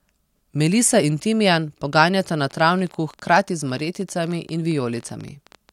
Melisa in timijan poganjata na travniku hkrati z marjeticami in vijolicami.